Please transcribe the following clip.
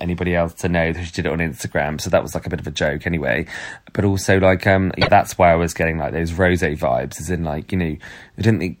anybody else to know that she did it on Instagram. So that was like a bit of a joke anyway. But also like um that's why I was getting like those rose vibes, as in like you know I didn't think.